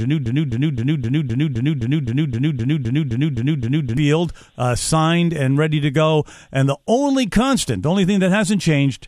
field, uh, signed and ready to go. And the only constant, the only thing that hasn't changed